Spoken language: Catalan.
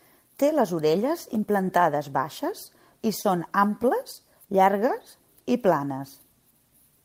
Té les orelles implantades baixes i són amples, llargues i planes.